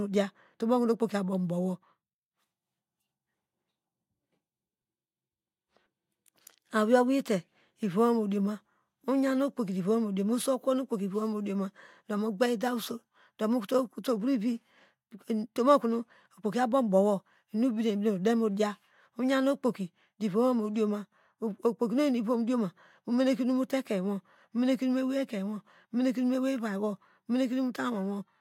tomo kowo okpoki abow bowo aweiye oweite ivomwo modioma domu gbe danu okpoki nu oyi vomdiom oyan okpoki mome neke inum moto ekein wo mu meneke inum mu ewei ouui yo momeneke inum mu utoekeinwo